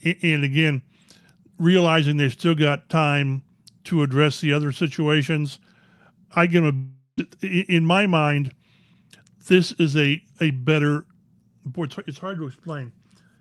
and again realizing they've still got time to address the other situations i give them a in my mind this is a, a better boy, it's, it's hard to explain.